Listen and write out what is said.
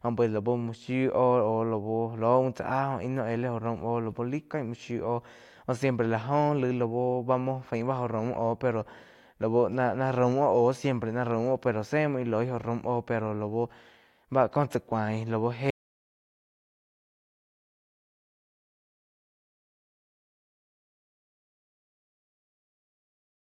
jo pues lau muo shiu óh lau laig muo tsá íh no éh laig óh raum oh lau lai caín muo shiu óh jo siempre la jó lai lau báh faim muo jo raum óho lau ná-ná raum oh óh siempre na raum oh zé muo íh oh rau oh pero báhh cóh tsá cuain jé